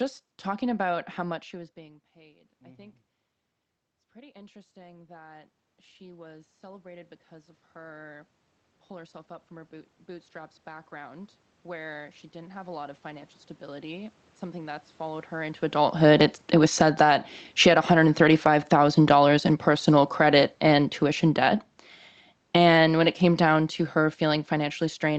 just talking about how much she was being paid. Mm-hmm. I think it's pretty interesting that she was celebrated because of her pull herself up from her boot, bootstraps background where she didn't have a lot of financial stability. It's something that's followed her into adulthood. It, it was said that she had $135,000 in personal credit and tuition debt. And when it came down to her feeling financially strained enough